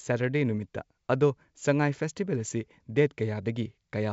ꯁꯦꯇꯔꯗꯦ ꯅꯨꯃꯤꯠꯇ ꯑꯗꯣ ꯁꯉꯥꯏ ꯐꯦꯁꯇꯤꯕꯦꯜ ꯑꯁꯤ ꯗꯦꯠ ꯀꯌꯥꯗꯒꯤ